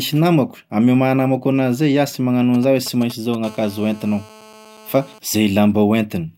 misy namako, amin'ny maha namako an'azy zay, iaho sy magnano an'izao hoe sy mainsy zao gn'akanzo entinao fa ze lamba hoentiny,